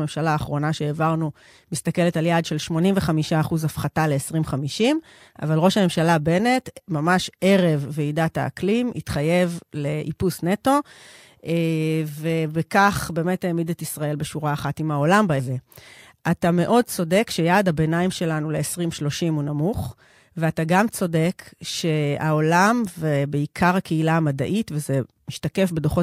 הממשלה האחרונה שהעברנו מסתכלת על יעד של 85% הפחתה ל-2050, אבל ראש הממשלה בנט, ממש ערב ועידת האקלים, התחייב לאיפוס נטו. אה, ובכך באמת העמיד את ישראל בשורה אחת עם העולם בהקשר הזה. אתה מאוד צודק שיעד הביניים שלנו ל-2030 הוא נמוך, ואתה גם צודק שהעולם, ובעיקר הקהילה המדעית, וזה משתקף בדוחות